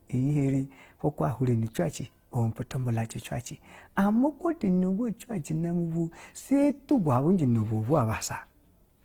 chihoru na zhi ɛhiru ni church na zhi o i pe tibula ni church, ama kwo tu no go church na ya vwo seme anda tugo ina vwovwo obu bassa